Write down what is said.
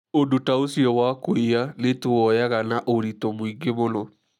Ũndũ ta ũcio wa kũiya nĩtũũoyaga na ũritũ mũingĩ mũno.